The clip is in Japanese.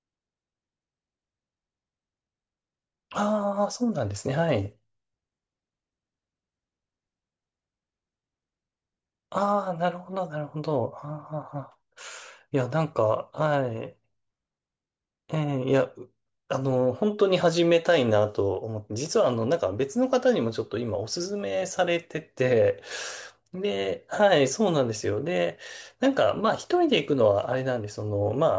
ああ、そうなんですね。はい。ああ、なるほど、なるほど。ああ、いや、なんか、はい。ええいや、うあの、本当に始めたいなと思って、実はあの、なんか別の方にもちょっと今おすすめされてて、で、はい、そうなんですよ。で、なんか、まあ一人で行くのはあれなんで、その、ま